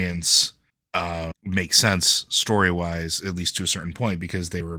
alliance uh, makes sense story wise at least to a certain point because they were